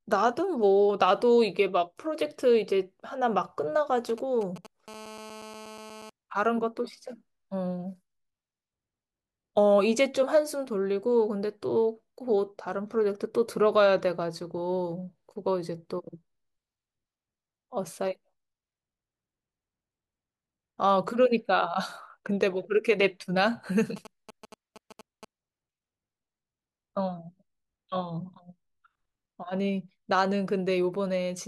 나도 뭐, 나도 이게 막 프로젝트 이제 하나 막 끝나가지고, 다른 것도 시작. 어, 어, 이제 좀 한숨 돌리고, 근데 또 곧 다른 프로젝트 또 들어가야 돼가지고, 그거 이제 또, 어싸이. 아, 그러니까. 근데 뭐 그렇게 냅두나? 어, 어. 아니, 나는 근데 요번에